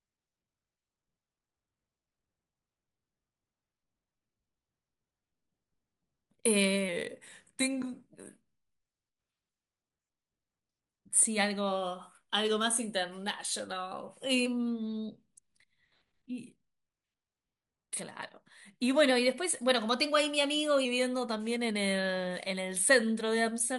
Eh, tengo, sí, algo, algo más international. Em, Y, Claro. Y bueno, y después, bueno, como tengo ahí mi amigo viviendo también en el, en el centro de Ámsterdam,